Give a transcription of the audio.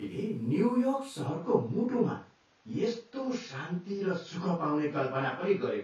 मैले न्युयोर्क सहरको मुटुमा यस्तो शान्ति र सुख पाउने कल्पना पनि गरेको